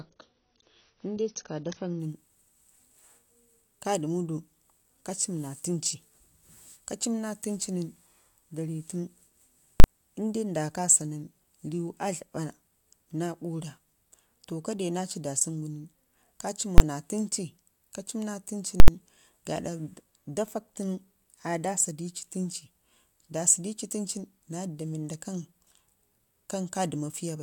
lnde ci ka daafak nən ka ɗumudu ka ciim na tənci lnde nda kassa nən ka dumu ka ciim na tənci gaaɗa daafak tunu, a dassa dici tənci, dassu dici təncin na yadda wanda kan kaji maafiya